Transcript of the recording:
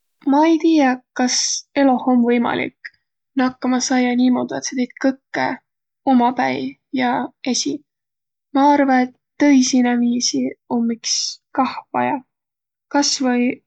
Ma-i tiiäq, kas eloh om võimalik nakkama saiaq niimoodu, et sa tiit kõkkõ umapäi ja esiq. Ma arva, et tõisi inemiisi om iks kah vaja. Kasvai